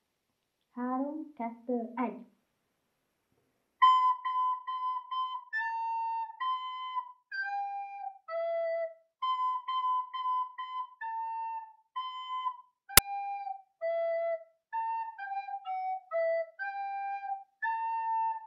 Három, kettő, egy.